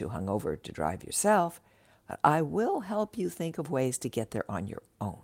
hungover to drive yourself, but I will help you think of ways to get there on your own.